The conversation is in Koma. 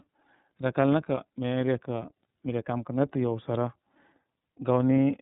Rəkal nə' kə' mi ren rekə' mi re kamkə netə yewsə rə gawni